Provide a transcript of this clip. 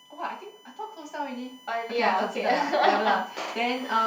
oh I think I thought closed down already okay ah consider lah whatever lah then uh